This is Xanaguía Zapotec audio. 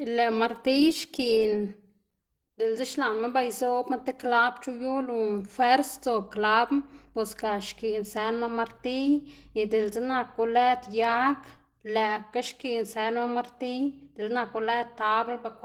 lëꞌ martiy xkiꞌn diꞌltse xlaꞌma ba izoꞌbma ti klab chu yu lu fuers sdzoꞌb klabna bos ga xkiꞌn sënma martiy y diꞌltse naku lëd yag lëꞌkga xkiꞌn sënma martiy dela naku lëd tabl